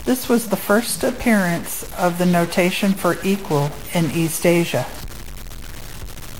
This was the first appearance of the notation for equal in East Asia.